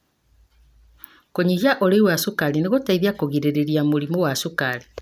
Kũnyihia ũriĩ wa cukari nĩ gũteithagia kũgirĩrĩria mũrimũ wa cukari.